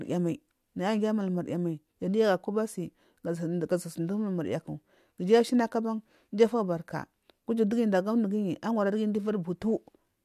mai naya agiyari malumuya mai jan diya akuba asi. Ga zuwa si inda ulununya ku dam kijayi athana ban iju afubaka kuje dugu mda aga unuguyi anwara iviri butu